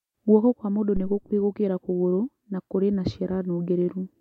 Guoko kwa mũndũ nĩ gũkuhi gũkĩra kũgũrũ, na kũrĩ na ciara nũngĩrĩru.